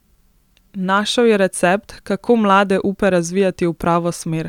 Našel je recept, kako mlade upe razvijati v pravo smer.